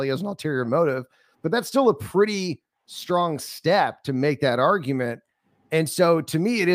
he has an ulterior motive, but that's still a pretty strong step to make that argument. And so, to me, it is